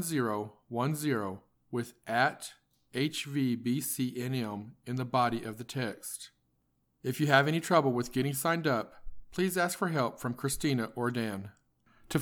81010 with at HVBCNM in the body of the text. If you have any trouble with getting signed up, please ask for help from Christina or Dan. To